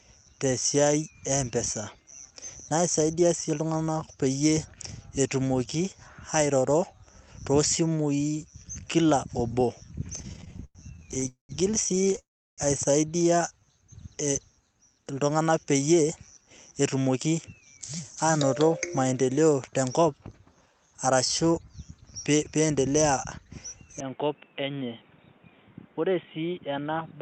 tesiai ee mpesa. Naa isaidia sii iltunganak peyie etumoki airoro too simui kila obo, iigil Asaidia peyie pee etumoki aanoto maendeleo tenkop arashu pee endelea enkop enye. Ore sii ena bae naa